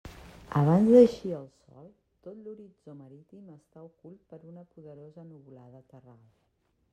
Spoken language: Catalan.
Abans d'eixir el sol tot l'horitzó marítim està ocult per una poderosa nuvolada terral.